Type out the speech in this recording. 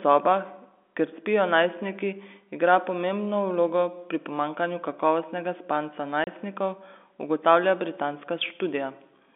sobah, kjer spijo najstniki, igra pomembno vlogo pri pomanjkanju kakovostnega spanca najstnikov, ugotavlja britanska študija.